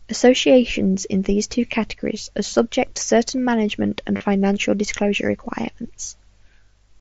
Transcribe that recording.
Associations in these two categories are subject to certain management and financial disclosure requirements.